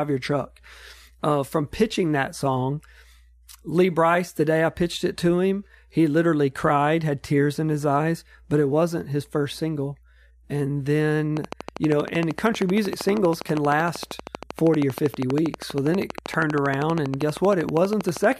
your truck. Uh, from pitching that song, Lee Brice, the day I pitched it to him, he literally cried, had tears in his eyes, but it wasn't his first single. And then, you know, and country music singles can last 40 or 50 weeks. So then it turned around, and guess what? It wasn't the second